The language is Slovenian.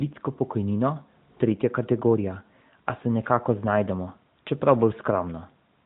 invalidsko pokojnino, tretja kategorija, a se nekako znajdemo, čeprav je bolj skromno.